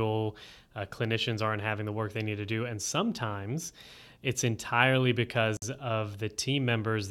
Uh, clinicians aren't having the work they need to do. And sometimes, it's entirely because of the team members